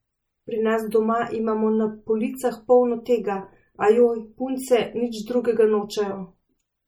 Pri nas doma imamo na policah polno tega, ajoj, punce nič drugega nočejo.